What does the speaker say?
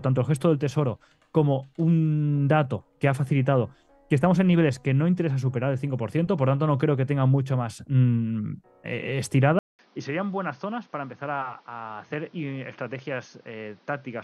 tanto el gesto del Tesoro como un dato que ha facilitado que estamos en niveles que no interesa superar el 5%, por tanto no creo que tenga mucho más mm, eh, estirada y serían buenas zonas para empezar a, hacer estrategias eh, tácticas